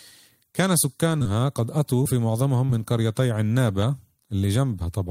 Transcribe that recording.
كان سكانها قد أتوا في معظمهم من قريتي عنابة اللي جنبها طبعا